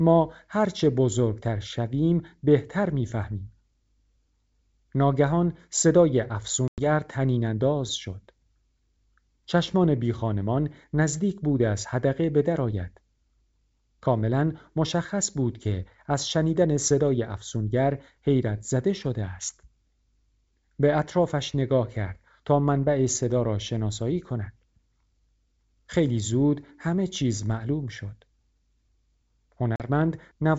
ما هرچه بزرگتر شویم بهتر میفهمیم ناگهان صدای افسونگر تنین انداز شد چشمان بیخانمان نزدیک بود از هدقه به درآید کاملا مشخص بود که از شنیدن صدای افسونگر حیرت زده شده است به اطرافش نگاه کرد تا منبع صدا را شناسایی کند خیلی زود همه چیز معلوم شد. هنرمند